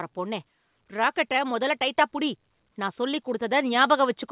பொண்ணே. ரேக்கெட்ட முதல்ல டைட்டா புடி. நான் சொல்லிக் குடுத்ததை நியாபகம் வெச்சுக்கோ.